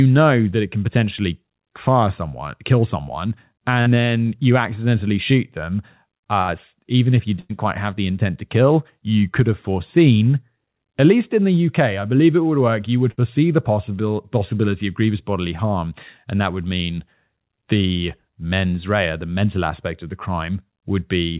know that it can potentially fire someone, kill someone, and then you accidentally shoot them. Uh, even if you didn't quite have the intent to kill, you could have foreseen at least in the UK, I believe it would work. You would foresee the possible possibility of grievous bodily harm, and that would mean the mens rea, the mental aspect of the crime, would be